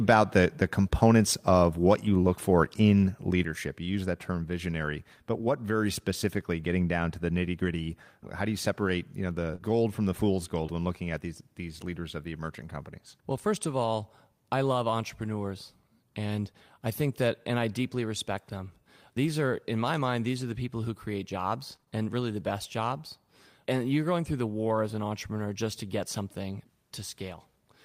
about the the components of what you look for in leadership. You use that term visionary, but what very specifically getting down to the nitty-gritty, how do you separate, you know, the gold from the fool's gold when looking at these these leaders of the emerging companies? Well, first of all, I love entrepreneurs and I think that and I deeply respect them. These are in my mind these are the people who create jobs and really the best jobs. And you're going through the war as an entrepreneur just to get something to scale.